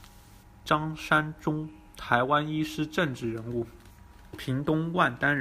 张山钟，台湾医师、政治人物，屏东万丹